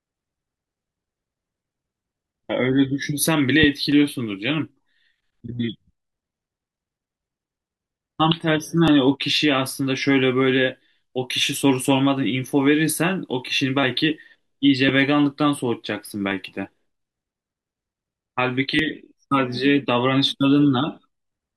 Ya öyle düşünsen bile etkiliyorsundur canım. Hani Tam tersine hani o kişiye aslında şöyle böyle o kişi soru sormadan info verirsen o kişinin belki iyice veganlıktan soğutacaksın belki de. Halbuki sadece davranışlarınla